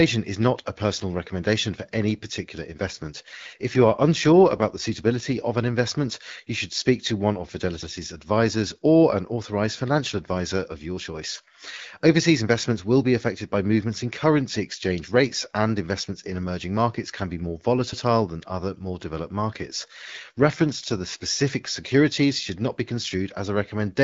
is not a personal recommendation for any particular investment. If you are unsure about the suitability of an investment, you should speak to one of Fidelity's advisors or an authorized financial advisor of your choice. Overseas investments will be affected by movements in currency exchange rates, and investments in emerging markets can be more volatile than other more developed markets. Reference to the specific securities should not be construed as a recommendation